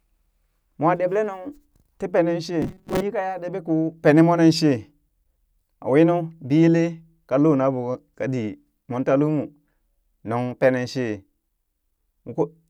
moo ɗeɓlee nung tii pene shee moo yika yaa ɗeɓee koo pene monan she a winu biyele ka loo naɓoo ka dii moon ta lumo nung penen shee